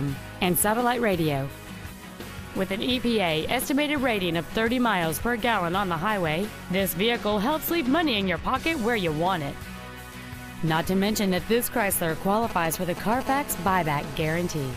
and satellite radio. With an EPA estimated rating of 30 miles per gallon on the highway, this vehicle helps leave money in your pocket where you want it. Not to mention that this Chrysler qualifies for the Carfax buyback guarantee.